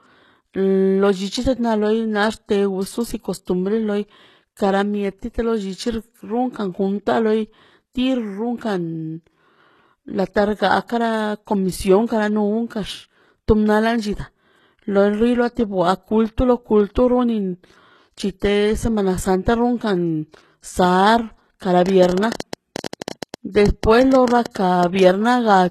lo llichirt naꞌ lol naꞌ xte usos y costumbres loi kara miete lo llichir runkan juntan loi tir runkan ḻa targa kara comisión kara non kax to lnala llinla loli nolo tia kultu kulturo nin chitez semana santa runkan sar kada viernə despues lo rakar viernə lochi